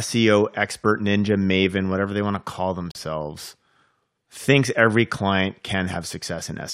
SEO expert, ninja, maven, whatever they want to call themselves, thinks every client can have success in